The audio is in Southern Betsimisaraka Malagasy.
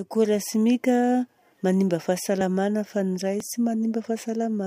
akora simika manimba fahasalamana fa ny iray tsy manimba fahasalamana.